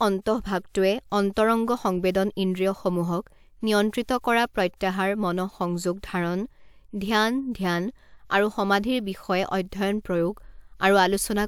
অন্তঃভাগটোৱে অন্তৰঙ্গ সংবেদন ইন্দ্ৰিয় সমুহক নিয়ন্ত্ৰিত কৰা প্ৰত্যাহাৰ মনঃসংযোগ ধাৰণ ধ্যান ধ্যান আৰু সমাধিৰ বিষয়ে অধ্যয়ন প্ৰয়োগ আৰু আলোচনা